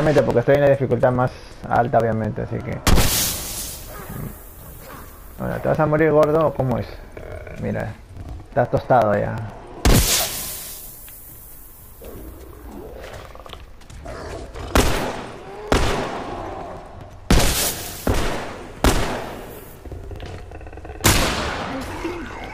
porque estoy en la dificultad más alta obviamente, así que... Bueno, ¿te vas a morir gordo o cómo es? Mira, estás tostado ya.